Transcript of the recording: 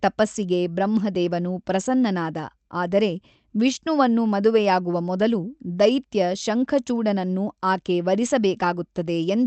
ತಪಸ್ಸಿಗೆ ಬ್ರಹ್ಮದೇವನು ಪ್ರಸನ್ನನಾದ ಆದರೆ ವಿಷ್ಣುವನ್ನು ಮದುವೆಯಾಗುವ ಮೊದಲು ದೈತ್ಯ ಶಂಖಚೂಡನನ್ನು ಆಕೆ ವರಿಸಬೇಕಾಗುತ್ತದೆ ಎಂದು